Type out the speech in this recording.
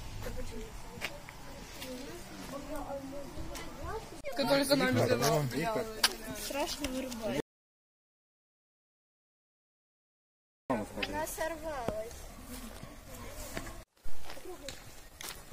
Который за нами Страшно вырубает. маму смотри.